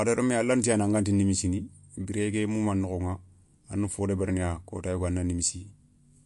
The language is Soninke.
hadama remme a lanta gnana an ganta nimissini biréyé ké mouma nokhoηa a na fo débérina kota yogo a na nimissi